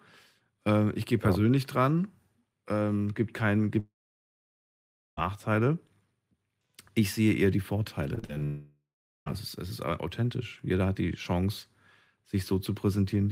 Ähm, ich gehe persönlich ja. dran. Ähm, gibt, kein, gibt Nachteile. Ich sehe eher die Vorteile, denn es ist, es ist authentisch. Jeder hat die Chance, sich so zu präsentieren,